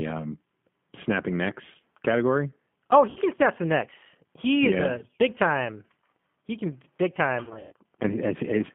um, snapping necks category? Oh, he can snap some necks. He is yeah. a big time. He can big time like. And is, is,